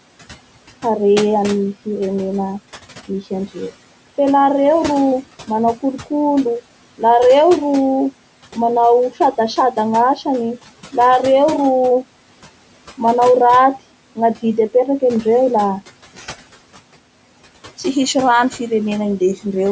harean'ny firenena misy andreo. Fe la reo ro manao kookolo, la reo ro manao sadasada ny asany, la ireo ro manao raty ny adidy apetraky amindreo la tsy hisy raha ny firenena indesindreo.